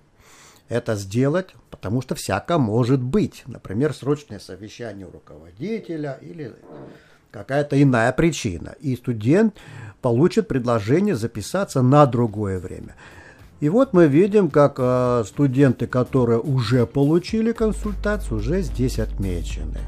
это сделать, потому что всяко может быть. Например, срочное совещание у руководителя или какая-то иная причина. И студент получит предложение записаться на другое время. И вот мы видим, как э, студенты, которые уже получили консультацию, уже здесь отмечены.